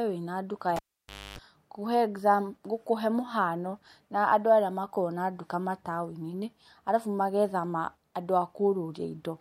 wĩ na nduka Gũkũhe mũhano na andũ arĩa makoragwo na nduka mataũni-inĩ, alafu magetha andũ a kũrũria indo.